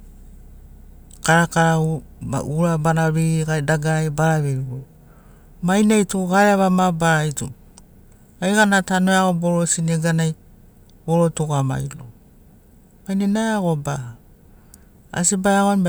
karakara ma ura bana vei ma dagarari bara vei o mainai tu gareva mabarari tu aigana tana iago borosi neganai boro tugamagi bena naeago ba asi baeagoni